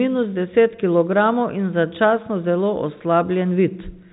minus deset kilogramov in začasno zelo oslabljen vid.